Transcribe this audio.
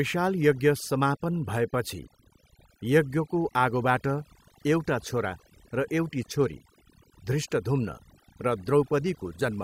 विशाल यज्ञ समापन भएपछि यज्ञको आगोबाट एउटा छोरा र एउटी छोरी, धृष्टद्युम्न र द्रौपदीको जन्म